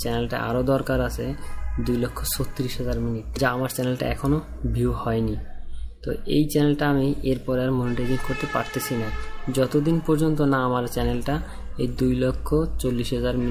চ্যানেলটা আরও দরকার আছে দুই লক্ষ ছত্রিশ হাজার মিনিট যা আমার চ্যানেলটা এখনও ভিউ হয়নি তো এই চ্যানেলটা আমি এরপর আর মনিটাইজিং করতে পারতেছি না যতদিন পর্যন্ত না আমার চ্যানেলটা এই দুই লক্ষ চল্লিশ হাজার